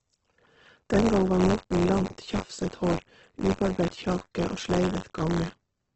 Den gang var moten langt, tjafset hår, ubarbert kjake og sleivet gange.